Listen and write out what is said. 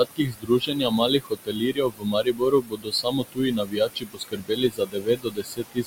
podatkih Združenja malih hotelirjev v Mariboru bodo samo tuji navijači poskrbeli za devet do deset